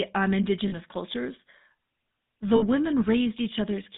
um, indigenous cultures, the women raised each other's